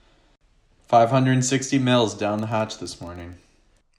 560 mils down the hatch this morning.